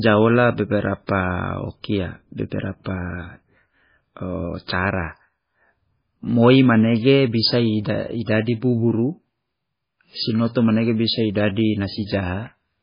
ja ola beberapa o kia beberapa cara, moi manege bisa i da- dadi buburu, sinoto manege bisa i dadi nasi jaha,